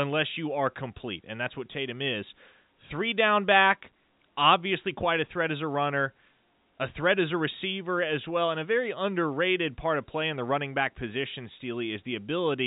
unless you are complete, and that's what Tatum is. Three down back, obviously quite a threat as a runner, a threat as a receiver as well, and a very underrated part of playing the running back position. Steely is the ability